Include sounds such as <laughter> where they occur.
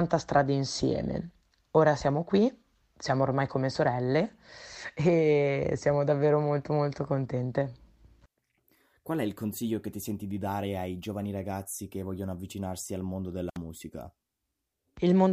tanta strada insieme. Ora siamo qui, siamo ormai come sorelle <laughs> e siamo davvero molto molto contente. Qual è il consiglio che ti senti di dare ai giovani ragazzi che vogliono avvicinarsi al mondo della musica? Il mondo